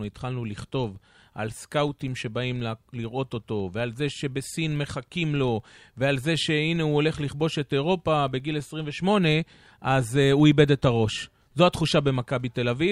התחלנו לכתוב על סקאוטים שבאים לראות אותו, ועל זה שבסין מחכים לו, ועל זה שהנה הוא הולך לכבוש את אירופה בגיל 28, אז uh, הוא איבד את הראש. זו התחושה במכבי תל אביב.